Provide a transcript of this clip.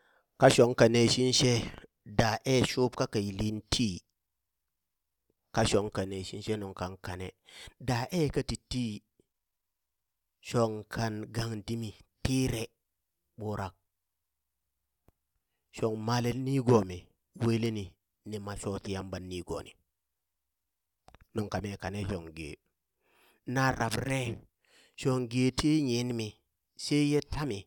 Ka shong kane shit she daa ee shuub kaka̱ yiliŋ tii, ka shong ka neshiŋshe nuŋ kan kane daa ee kati tii shong kan gang dimi tiire ɓurak, shong male nigomi weleni ni ma shoti Yamba nigoni, nuŋ kamii kane shong gee, na rabrare shong getiye yinmi, sheye tami,